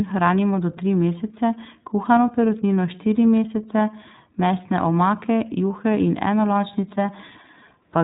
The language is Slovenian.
hranimo do tri mesece, kuhano perutnino štiri mesece, mesne omake, juhe in enolončnice pa